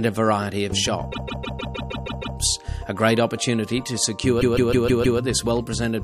a variety of shops. A great opportunity to secure this well presented